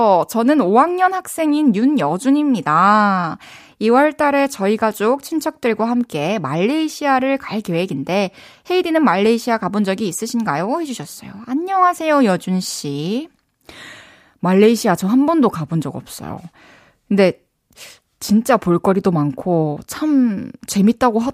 저는 5학년 학생인 윤여준입니다. 2월 달에 저희 가족, 친척들과 함께 말레이시아를 갈 계획인데, 헤이디는 말레이시아 가본 적이 있으신가요? 해주셨어요. 안녕하세요, 여준씨. 말레이시아 저 한 번도 가본 적 없어요. 근데 진짜 볼거리도 많고 참 재밌다고